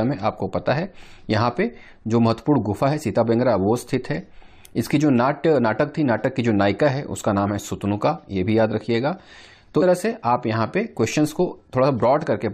में आपको पता है यहाँ पे जो महत्वपूर्ण गुफा है सीता बेंगरा वो स्थित है इसकी जो नाट्य नाटक थी नाटक की जो नायिका है उसका नाम है सुतनुका ये भी याद रखिएगा तो तरह से आप यहाँ पे क्वेश्चंस को थोड़ा सा ब्रॉड करके